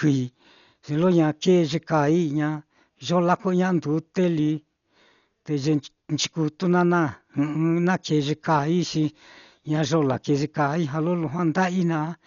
ye lo ña kee ye kaai naá, ñayo lako'oña'a ndute lí, te ye nch-nchikutu naá na jɨ'ɨ na kee ye kaai xi ñayo lakee ye lo kaai, ja lo lujua nda'yii naá